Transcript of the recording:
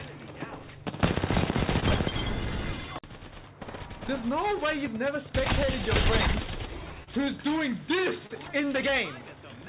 There's no way you've never spectated your friend who's doing this in the game.